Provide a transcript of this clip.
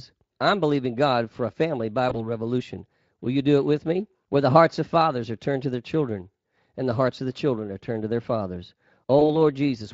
I'm believing God for a family Bible revolution. Will you do it with me? Where the hearts of fathers are turned to their children, and the hearts of the children are turned to their fathers. O oh, Lord Jesus,